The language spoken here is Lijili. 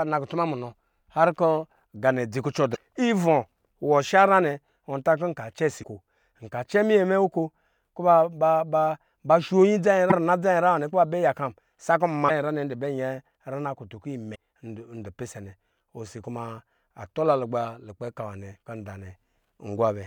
nakutuma mundɔ har kɔ nga nɛ adzi kuzɔ ivɔ wɔ shanyi nɛ wɔ ta kɔ nka cɛ si nko nka cɛ minyɛ mɛ oko kɔ ba sho nyin dza nyinyra wanɛ sakɔ nbɛ mɛ dzanyinra nɛ du bɛ nyɛrina kutun kɔ inyɛ ndu pisɛ nɛ osi kumatɔla lugba lukpɛ ka nwa nɛ kɔ nbɛ de nɛ agwaa bɛ.